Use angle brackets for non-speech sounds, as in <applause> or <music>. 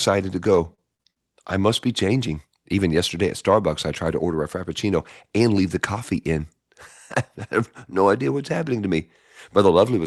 excited to go. I must be changing. Even yesterday at Starbucks, I tried to order a Frappuccino and leave the coffee in. <laughs> I have no idea what's happening to me. Mother Lovely was